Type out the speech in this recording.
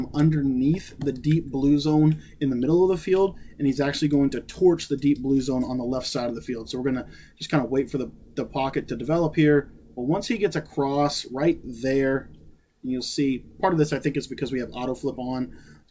underneath the deep blue zone in the middle of the field, and he's actually going to torch the deep blue zone on the left side of the field. So we're going to just kind of wait for the, the pocket to develop here. But once he gets across right there, you'll see part of this I think is because we have auto flip on,